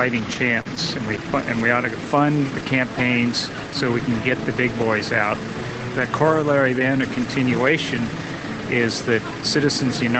fighting chance. And we, and we ought to fund the campaigns so we can get the big boys out. The corollary then, a continuation, is that Citizens